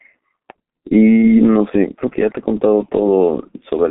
Y no sé, creo que ya te he contado todo